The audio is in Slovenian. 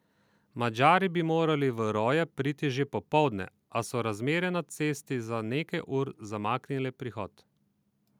Madžari bi morali v Roje priti že popoldne, a so razmere na cesti za nekaj ur zamaknile prihod.